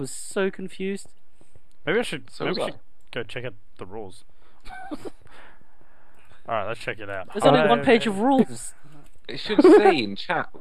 was so confused. Maybe I should. So maybe I. should go check out the rules. All right, let's check it out. There's only uh, one page of rules. It should say in chat